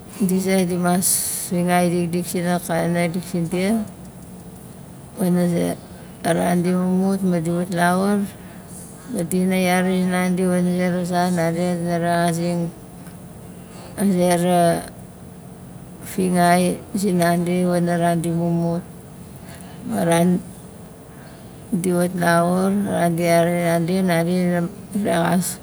Di zait dimas fingai dikdik sin kana naalik sindia wana ze a ran di mumut ma di wat laxur madi dina yari zinandi wana zera zan nandi dina rexazing a zera fingai zinandi wana ran di mumut ma ran di wat laxur a ran di yari zinandi nandi dima rexas